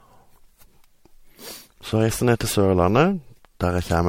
Så reiste jeg ned til Sørlandet, der jeg kjeme